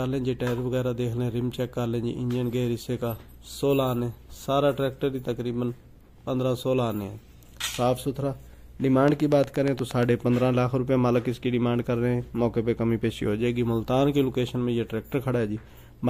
कर लें जी टायर वगैरह देख लें रिम चेक कर लें जी इंजन गेयर हिस्से का सोलह आने सारा ट्रैक्टर ही तकरीबन पंद्रह सोलह आने है साफ सुथरा डिमांड की बात करें तो साढ़े पंद्रह लाख रुपए मालक इसकी डिमांड कर रहे हैं मौके पे कमी पेशी हो जाएगी मुल्तान की लोकेशन में ये ट्रैक्टर खड़ा है जी